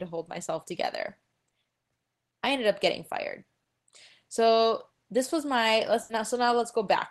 to hold myself together. I ended up getting fired. So, this was my let's now so now let's go back